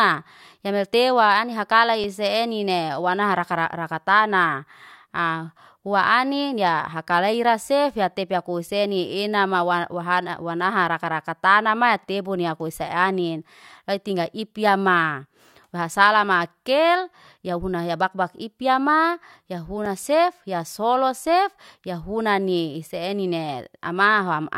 yamal tewa ani haka esi enine. Wanaha rakraka tana, a hua anim ya haka leirasef, ya tepya kuiseni inama wahana wanaha raka raka tanama, tepunia kuisanin. Laitinga ipyama, bahasamakel, ya hunahya bakbak ipyama, ya hunasef, ya solosef, ya hunani, isenine ama